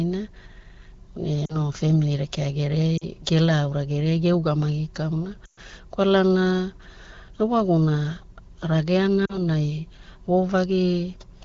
ne no family rekea geriai gela aura geriai geugamagi kauna kwalana ewaguna rageana aonai vo'ovagi